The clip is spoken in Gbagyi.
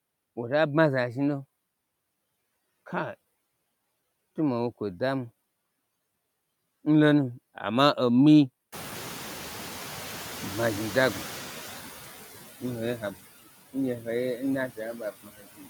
wota bmaza zhni lon kai to ma wo kwo dami nlonu amma omi bmazhmi da gbma n hoye ngye n hoye nna zan ɓaye ɓa bmaho zhni nyi